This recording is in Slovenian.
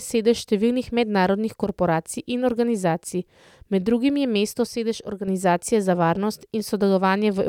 sedež številnih mednarodnih korporacij in organizacij, med drugim je mesto sedež Organizacije za varnost in sodelovanje v